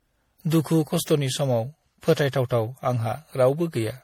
दुखु-खस्थनि समाव फोथायथावथाव आंहा रावबो गैया।